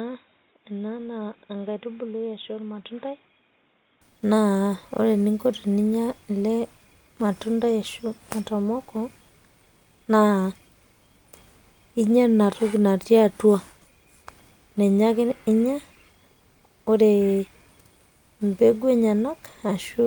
ena naa enkaitubului ashuu ormatundai naa ore eninko teninya ele matundai ashu matomoko naa inya ena toki natii atua, ninye ake inya ore embegu enyenak ashuu